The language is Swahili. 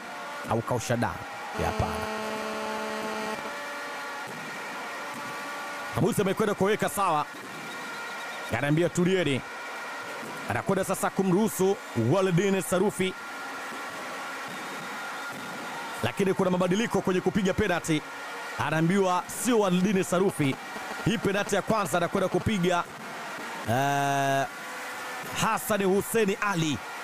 au kausha ya Hapana, Abusi amekwenda kuweka sawa, anaambia tulieni, anakwenda sasa kumruhusu Waledine Sarufi, lakini kuna mabadiliko kwenye kupiga penalti. Anaambiwa sio Waledine Sarufi, hii penalti ya kwanza anakwenda kupiga uh, eh, Hasani Huseni Ali